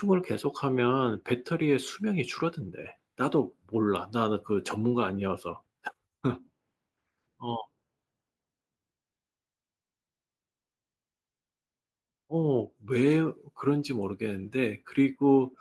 계속하면 배터리의 수명이 줄어든대. 나도 몰라. 나는 그 전문가 아니어서. 어, 어, 왜 그런지 모르겠는데, 그리고